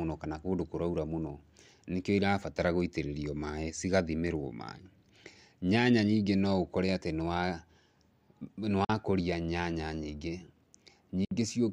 mũno kana kũndũ kũraura mũno. Nĩkĩo irabatara gũitĩrĩrio maĩ, cigathimĩrwo maĩ. Nyanya ningĩ no ũkore atĩ nĩwa, nĩwa kũria nyanya nyingĩ, nyingĩ